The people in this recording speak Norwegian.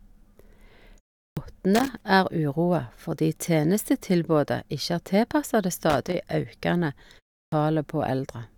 Botne er uroa, fordi tenestetilbodet ikkje er tilpassa det stadig aukande talet på eldre.